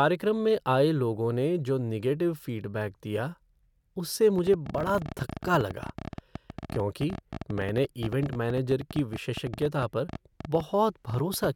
कार्यक्रम में आए लोगों ने जो निगेटिव फ़ीडबैक दिया उससे मुझे बड़ धक्का लगा, क्योंकि मैंने इवैंट मैनेजर की विशेषज्ञता पर बहुत भरोसा